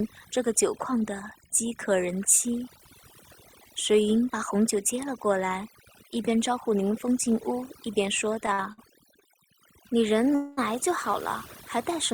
这个酒矿的饥渴人妻。水云把红酒接了过来，一边招呼林峰进屋，一边说道：“你人来就好了，还带什